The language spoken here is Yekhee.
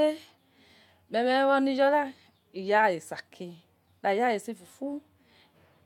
meme wo liyora ira itse aki ikhaya itse fufu